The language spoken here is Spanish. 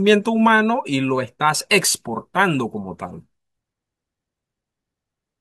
humano y lo estás exportando como tal.